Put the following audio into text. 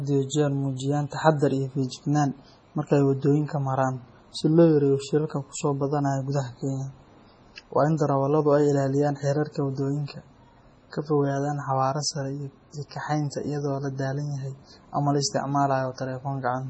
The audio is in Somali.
iyo jeer muujiyaan taxaddar iyo feejignaan marka ay waddooyinka maraan, si loo yareeyo shilalka kusoo badanaya gudaha Kenya. Waa in darawalladu ay ilaaliyaan xeerarka waddooyinka, ka fogaadaan xawaare sare iyo kaxaynta iyadoo la daalan yahay ama la isticmaalayo telefoon gacanta.